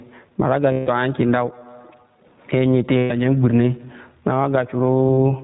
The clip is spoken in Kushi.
ma ta gashshira anshindau yen nyitti kan yen gbidinai man ula gashshun